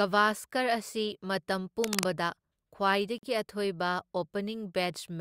ꯒꯚꯥꯁꯀꯔ ꯑꯁꯤ ꯃꯇꯝ ꯄꯨꯝꯕꯗ ꯈ꯭ꯋꯥꯏꯗꯒꯤ ꯑꯊꯣꯏꯕ ꯑꯣꯄꯅꯤꯡ ꯕꯦꯠꯁꯃꯦꯟ